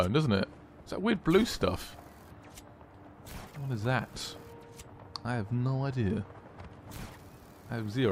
doesn't it? It's that weird blue stuff. What is that? I have no idea. I have zero